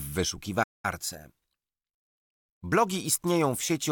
w wyszukiwarce. Blogi istnieją w sieci od